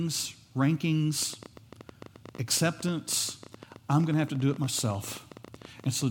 earnings, rankings, acceptance, I'm going to have to do it myself. And so